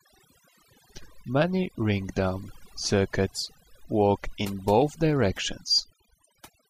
Many ringdown circuits work in both directions.